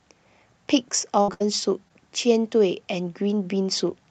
Pig's Organ Soup Jian Dui and Green Bean Soup